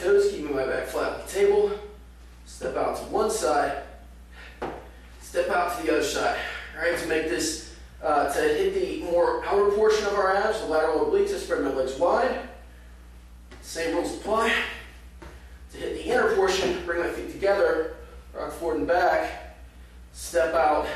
toes, keeping my back flat on the table. Step out to one side, step out to the other side. All right, to make this, uh, to hit the more outer portion of our abs, the lateral obliques, I spread my legs wide. Same rules apply inner portion, bring my feet together, rock forward and back, step out,